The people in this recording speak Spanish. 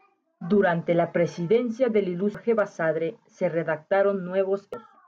Durante la presidencia del ilustre Jorge Basadre se redactaron nuevos